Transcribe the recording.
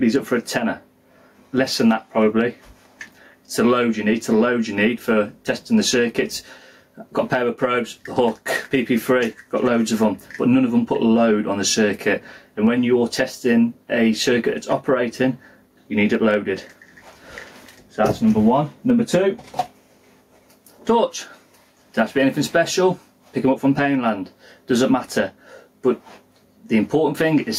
these up for a tenner. Less than that probably. It's the load you need, it's the load you need for testing the circuits got a pair of probes, the hook, PP3, got loads of them, but none of them put load on the circuit. And when you're testing a circuit that's operating, you need it loaded. So that's number one. Number two, torch. Doesn't have to be anything special. Pick them up from Poundland. Doesn't matter. But the important thing is